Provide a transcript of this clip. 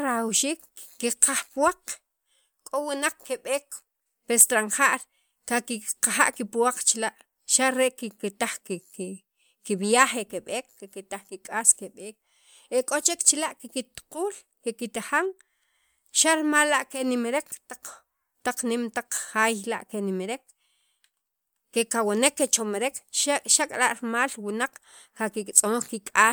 rajawxiik kikqaj puwaq k'o wunaq keb'eek pi estranja' kikqaja' kipuwaq chila' xa' re kiktaj ki vija keb'eek kiktaj kik'as keb'ek e k'o chek chila' kiktaquul kikitajan xa' rimal la' kenimrek taq taq nem taq jaay la' kenimrek kekawnek kechomnek xa' k'ira' rima wuanq qaqe tz'onoj kik'aas